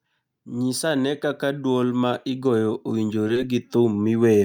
Nyis ane kaka dwol ma igoyo owinjore gi thum miwero.